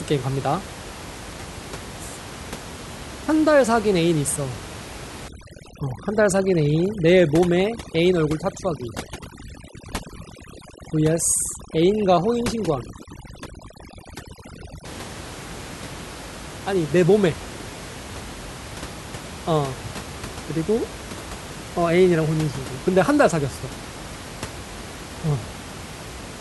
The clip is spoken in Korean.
게임 갑니다. 한 달 사귄 애인이 있어. 어, 한 달 사귄 애인, 내 몸에 애인 얼굴 타투하기. vs 애인과 혼인 신고하기. 아니, 내 몸에. 어, 그리고 어, 애인이랑 혼인 신고. 근데 한 달 사귀었어. 어,